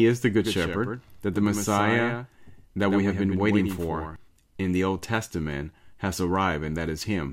is the Good Shepherd, that the Messiah that we have been waiting for in the Old Testament has arrived, and that is Him.